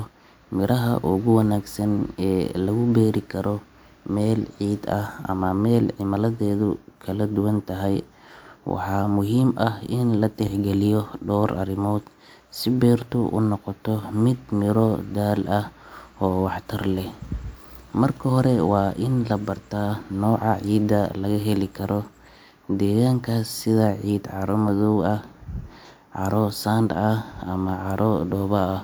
miraha ugu wanaagsan ee lagu beeri karo meel cid ah ama meel cimiladeedu kala duwan tahay, waxaa muhiim ah in la tixgeliyo dhowr arrimood si beertu u noqoto mid miro dhal ah oo waxtar leh. Marka hore, waa in la barta nooca ciidda laga heli karo deegaankaas, sida ciid carro-madow ah, carro-sand ah ama carro dhoobo ah,